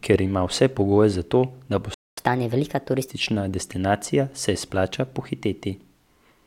ker ima vse pogoje za to, da postane velika turistična destinacija, se splača pohiteti.